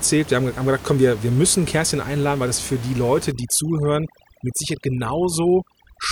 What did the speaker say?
erzählt. Wir haben, haben gedacht, komm, wir, wir müssen Kerstin einladen, weil das für die Leute, die zuhören, mit Sicherheit genauso